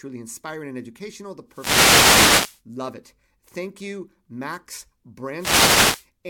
truly inspiring and educational, the perfect mix. Love it. Thank you, Max Branding.